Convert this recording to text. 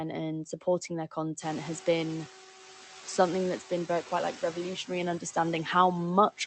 and supporting their content has been something that's been very quite like revolutionary in understanding how much